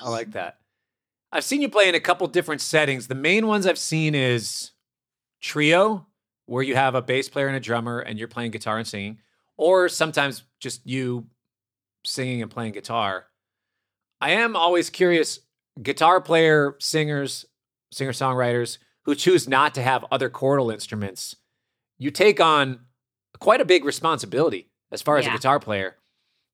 I like that. I've seen you play in a couple different settings. The main ones I've seen is trio, where you have a bass player and a drummer and you're playing guitar and singing, or sometimes just you singing and playing guitar. I am always curious guitar player, singers, singer songwriters who choose not to have other chordal instruments. You take on quite a big responsibility as far as yeah. a guitar player.